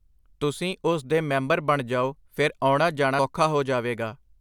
ਤੁਸੀਂ ਉਸ ਦੇ ਮੈਂਬਰ ਬਣ ਜਾਓ ਫੇਰ ਆਉਣਾ ਜਾਣਾ ਸੌਖਾ ਹੋ ਜਾਵੇਗਾ.